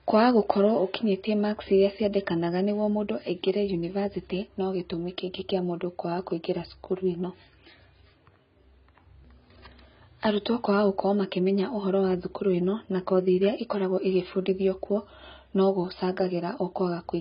kwaga gũkorwo ũkinyĩtie marks iria ciendekanga nĩguo mũndũ aingĩre yunibacĩtĩ no gĩtũmi kĩngĩ kĩa mũndũ kwaga kũingĩra cukuru ĩno. Arutwo kwaga gũkorwo makĩmenya ũhoro wa thukuru ĩno, na kothi iria ikoragwo igĩbundithio kuo, no gũcangagĩra o kwaga